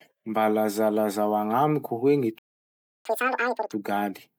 Mba lazalazao agnamiko hoe gny toetsandro agny Portogaly?